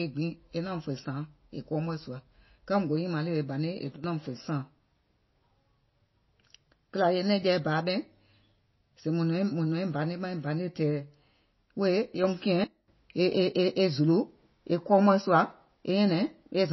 gbiŋ, e naum fè sàaŋ è kɔɔ mɔ̀ɛ̀ sùà, kɛɛùm go nyìmàŋ ɗèwè bàneiŋ è donàùm fè sàaŋ. Kìlà e nɛ̀ŋjeɛ̀ bàa ɓɛìŋ, sèè mùŋ mùŋ nɔ̀iŋ baane maiŋ banè tɛ̀ɛ̀ wèè yeum kìɛ̀ŋ e e e e zùlù e kɔɔ mɔ̀ɛ̀ sùà, e nyɛ̀nɛ̀ŋ e